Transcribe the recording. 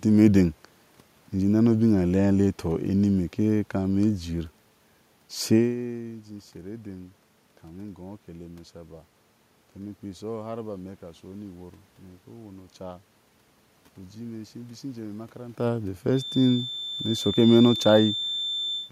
shetimɛ edéŋ ni neni u bin alea i le tɔ ɛnime ke kami ni e ejiir she ijei sher edéŋ kamin ingó akreme a sha ba. iki kpea iehɔhɔ har a ba mɛk ashɔ ni. wor. tɔ koweni oca, bok u jé ime shi, in bik ishi jee ime karanta. the frist thing ni e shɔki ime ni ocai